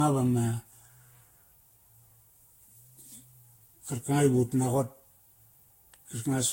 va ma, karkanga i vut naqot. Karkanga iva